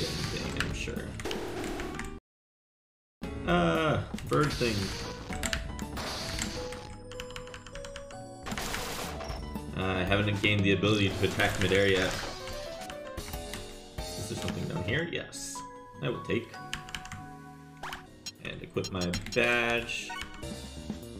thing, I'm sure. Ah, uh, bird thing. Uh, I haven't gained the ability to attack midair yet down here? Yes. I will take. And equip my badge.